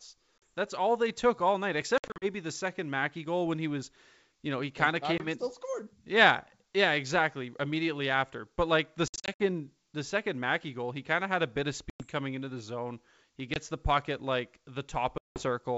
That's all they took all night, except for maybe the second Mackey goal when he was, you know, he kind of came in. Still scored. Yeah, yeah, exactly. Immediately after. But like the second the second Mackey goal, he kind of had a bit of speed coming into the zone. He gets the puck at like the top circle,